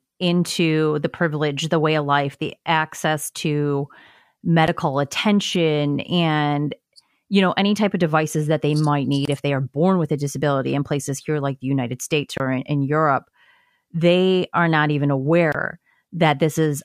into the privilege, the way of life, the access to medical attention and you know, any type of devices that they might need if they are born with a disability in places here like the United States or in, in Europe, they are not even aware that this is